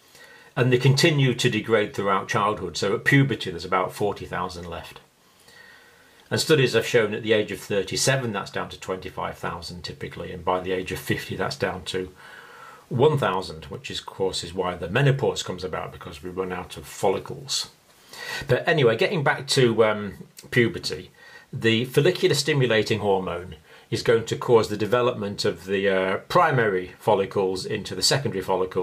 And they continue to degrade throughout childhood. So at puberty, there's about 40,000 left. And studies have shown at the age of 37, that's down to 25,000 typically. And by the age of 50, that's down to 1,000, which is, of course is why the menopause comes about because we run out of follicles. But anyway, getting back to um, puberty, the follicular stimulating hormone is going to cause the development of the uh, primary follicles into the secondary follicles